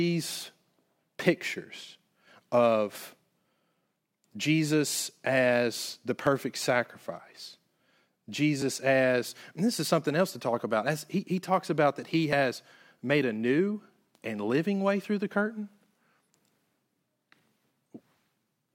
these pictures of Jesus as the perfect sacrifice. Jesus as, and this is something else to talk about. As he, he talks about that he has made a new and living way through the curtain